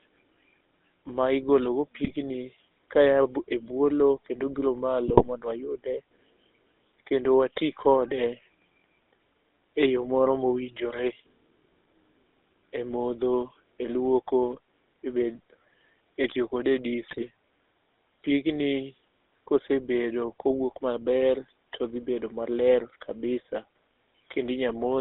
ma igologo pigni kaya e bwo lo kendo biro malo mondo wayude kendo wati kode e yo moro mowinjore e modho, e lwoko, e tiyokode e dise. Pigni kosebedo kowuok maber todhibedo maler kabisa kendo inya modhe